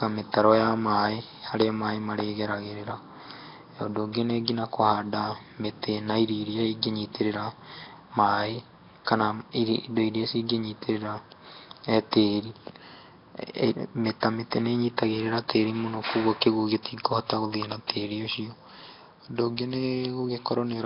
mĩtaro ya maĩ harĩa maĩ marĩgeragĩrĩra, ũndũ ũngĩ nĩ nginya kũhanda mĩtĩ na irio irĩa ingĩnyitĩrĩra maĩ, kana indo irĩa ingĩnyitĩrĩra tĩri ,ta mĩtĩ nĩ ĩnyitagĩrĩra tĩrĩ mũno, koguo kĩguũ gĩtikũhota gũthiĩ na tĩri ũcio, ũndũ ũngĩ nĩ gũgĩkorwo nĩ